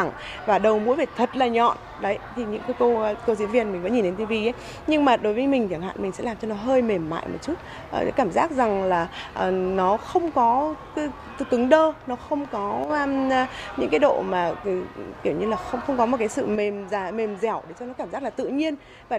và đầu mũi phải thật là nhọn đấy thì những cái cô cô diễn viên mình vẫn nhìn đến TV ấy nhưng mà đối với mình chẳng hạn mình sẽ làm cho nó hơi mềm mại một chút à, cảm giác rằng là à, nó không có cứng đơ nó không có um, à, những cái độ mà ừ, kiểu như là không không có một cái sự mềm già mềm dẻo để cho nó cảm giác là tự nhiên và